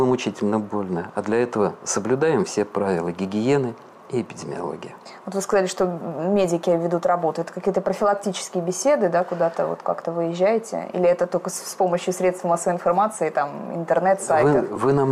мучительно больно. А для этого соблюдаем все правила гигиены, и эпидемиология. Вот вы сказали, что медики ведут работу. Это какие-то профилактические беседы, да, куда-то вот как-то выезжаете? Или это только с, помощью средств массовой информации, там, интернет, сайтов? Вы, вы нам